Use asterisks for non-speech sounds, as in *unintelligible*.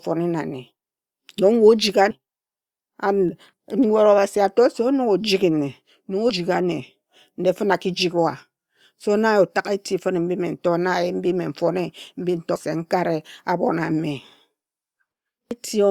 ofone na nne. Nong we ojigha nne, and *unintelligible* nwet Obhasi ato se onog ojighi nne, nong jigha nne, nne fine a ki jighi wa. So *unintelligible* na otageti fine na eyim mbi me nfone mbi nto mese nkare abhon ame. Otag eti